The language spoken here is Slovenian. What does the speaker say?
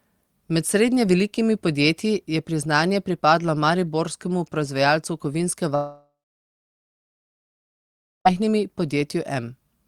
Med srednje velikimi podjetji je priznanje pripadlo mariborskemu proizvajalcu kovinske majhnimi podjetju Em.